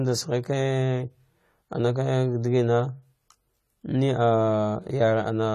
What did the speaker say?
da saghue ma lake digina meah yar ana